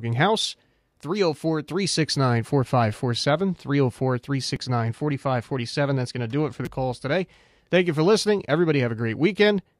house. 304 369 4547. 304 369 4547. That's going to do it for the calls today. Thank you for listening. Everybody have a great weekend.